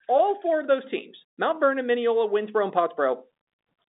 all four of those teams: Mount Vernon, Mineola, Winnsboro, and Pottsboro,